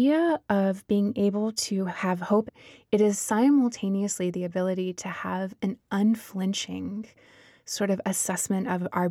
of being able to have hope, it is simultaneously the ability to have an unflinching sort of assessment of our